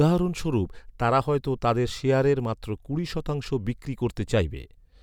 উদাহরণস্বরূপ, তারা হয়তো তাদের শেয়ারের মাত্র কুড়ি শতাংশ বিক্রি করতে চাইবে।